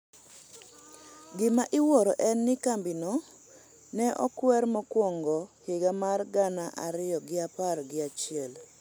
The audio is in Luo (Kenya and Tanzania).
gima iwuoro en ni kambino ne okwer mokwongo-higa mar gana ariyo gi apar gi achiel